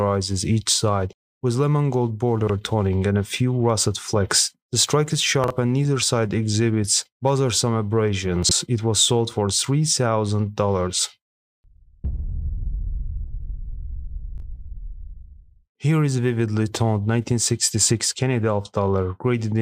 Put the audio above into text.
each side with lemon gold border toning and a few russet flecks. The strike is sharp and neither side exhibits bothersome abrasions. It was sold for $3,000. Here is vividly toned 1966 Kennedy dollar graded